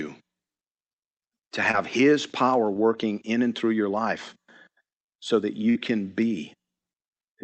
you to have His power working in and through your life so that you can be